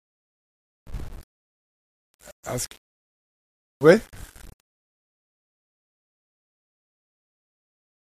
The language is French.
Ah, ce qui- Ouais